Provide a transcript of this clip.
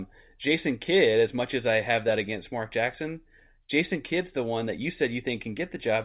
Jason Kidd, as much as I have that against Mark Jackson, Jason Kidd's the one that you said you think can get the job,